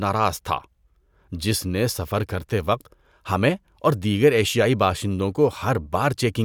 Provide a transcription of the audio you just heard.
ناراض تھا، جس نے سفر کرتے وقت ہمیں اور دیگر ایشیائی باشندوں کو ہر بار چیکنگ